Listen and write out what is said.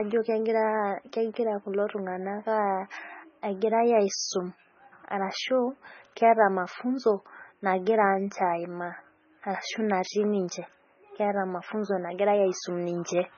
kajo egira kulo tung'ana egirai aisum, arashu keata mafunzo nagirai ninche aimaa arashu natii ninche. Keata mafunzo nagirai aisum ninche.